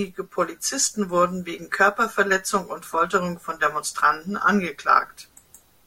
Polizisten wurden wegen Körperverletzung und Folterung von Demonstranten angeklagt.